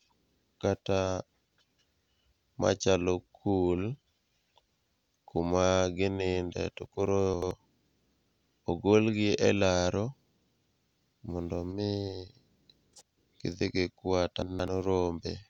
kata machalo kul, kuma gininde to koro ogolgi e laro mondo omi gidhi gikwa taneno rombe